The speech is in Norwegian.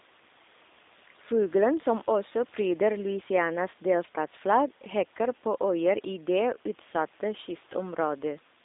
Fuglen, som også pryder Louisianas delstatsflagg, hekker på øyer i det utsatte kystområdet.